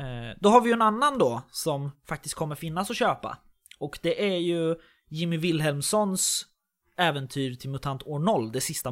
Eh, då har vi ju en annan då som faktiskt kommer finnas att köpa. Och det är ju Jimmy Wilhelmssons äventyr till MUTANT år 0, det sista